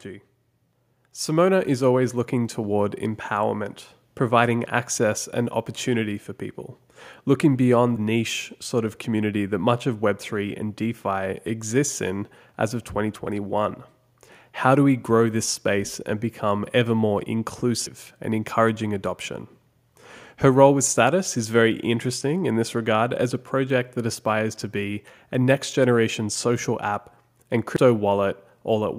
Simona is always looking toward empowerment, providing access and opportunity for people, looking beyond niche sort of community that much of Web3 and DeFi exists in as of 2021. How do we grow this space and become ever more inclusive and encouraging adoption? Her role with Status is very interesting in this regard as a project that aspires to be a next generation social app and crypto wallet all at